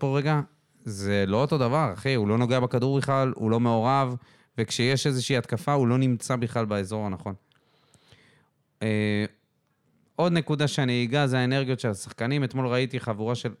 פה רגע. זה לא אותו דבר, אחי, הוא לא נוגע בכדור בכלל, הוא לא מעורב, וכשיש איזושהי התקפה, הוא לא נמצא בכלל באזור הנכון. אה, עוד נקודה שאני אגע זה האנרגיות של השחקנים. אתמול ראיתי חבורה של,